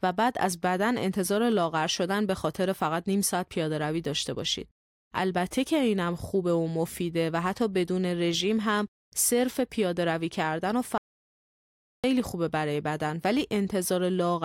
و بعد از بدن انتظار لاغر شدن به خاطر فقط نیم ساعت پیاده روی داشته باشید. البته که اینم خوبه و مفیده و حتی بدون رژیم هم صرف پیاده روی کردن و خیلی خوبه برای بدن ولی انتظار لاغری